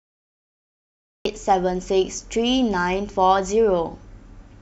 eight seven six three nine four zero